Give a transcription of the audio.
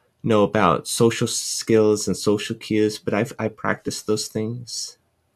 know about social skills and social cues, but I've, I practiced those things.